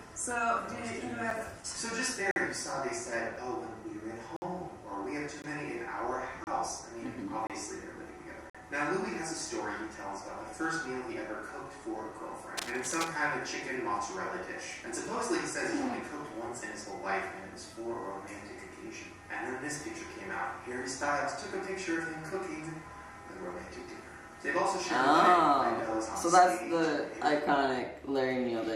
so, do you have... So just there you saw they said, oh, when we were at home, or we have too many in our house. I mean, mm-hmm. obviously they're living together. Now, Louis has a story he tells about the first meal he ever cooked for a girlfriend, and it's some kind of chicken mozzarella dish. And supposedly he says he only cooked once in his whole life, and it was for a romantic occasion. And then this picture came out. Harry Styles took a picture of him cooking the romantic dinner. They've also shared oh. So that's the iconic Larry meal that